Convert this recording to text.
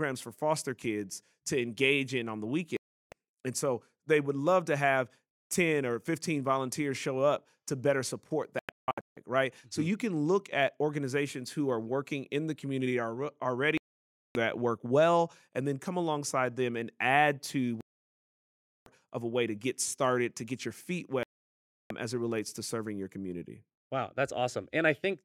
for foster kids to engage in on the weekends, and so they would love to have 10 or 15 volunteers show up to better support that project, right? Mm-hmm. So you can look at organizations who are working in the community already, that work well, and then come alongside them and add to of a way to get started, to get your feet wet as it relates to serving your community. Wow, that's awesome. And I think